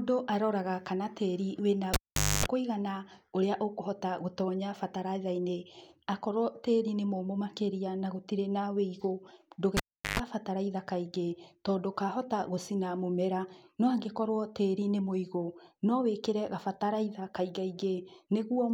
aroraga kana tĩri wĩna kũigana, ũria ũkũhota gũtonya bataraitha-ini. Akorwo tĩri nĩ mũmũ makĩria na gũtirĩ na ũigũ ndũgekĩre gabataraitha kaingĩ. Tondu kahota gũcina mũmera, no angĩkorwo tĩri nĩ mũigu no wĩkĩre gabataraitha kaingaingĩ nĩguo